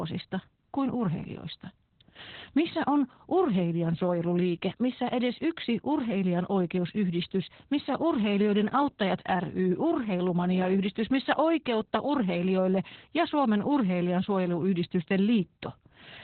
hevosista kuin urheilijoista? Missä on urheilijan suojeluliike? Missä edes yksi urheilijan oikeusyhdistys? Missä urheilijoiden auttajat ry, urheilumania-yhdistys? Missä oikeutta urheilijoille ja Suomen urheilijan suojeluyhdistysten liitto?